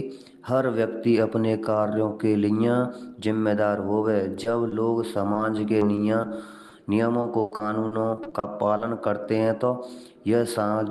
हर व्यक्ति अपने क्रया के लिए जिम्मेदार होवे। जब लोग समाज के नियमों के कानूनों का पालन करते हैं तो यहाँ